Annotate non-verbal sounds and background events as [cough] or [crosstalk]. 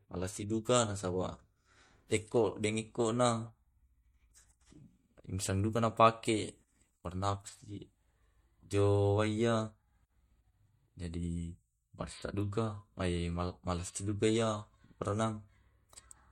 malessi duka [noise] nasawa teko deng ikkona, [hesitation] busanduka napake bernapas ji joi ya jadi pasaduka mae [hesitation] malessi dukai ya berenang